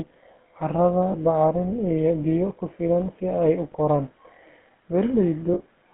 carrada bacrin iyo biyo ku filan si ay u koraan. Beeraleydu